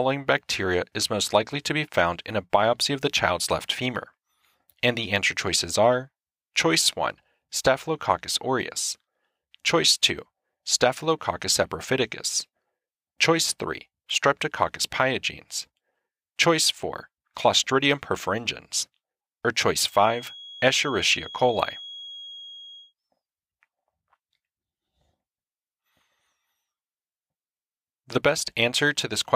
following bacteria is most likely to be found in a biopsy of the child's left femur? And the answer choices are Choice 1, Staphylococcus aureus. Choice 2, Staphylococcus saprophyticus. Choice 3, Streptococcus pyogenes. Choice 4, Clostridium perfringens. Or choice 5, Escherichia coli. The best answer to this